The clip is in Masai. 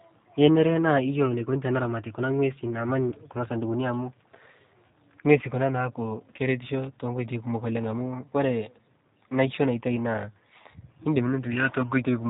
kenare naa iyiolo neikoni teeneramati kuna ng'uesi, naamany kuna sadukuni amu ngiesin kuna naaku keretisho too nkoitoi kumok oleng amu kore naisho naitayu naa eitumiae too nkoitoi